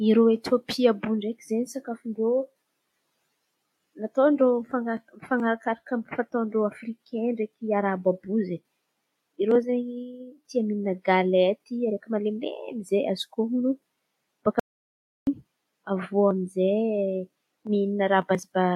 Irô Etiôpia iô àby ndraiky izen̈y sakafon-drô nataon-drô mifana- mifanarakaraka ataon-drô afrikain ndraiky arabo àby iô zen̈y. Baka aviô amizay mihin̈a raha bazy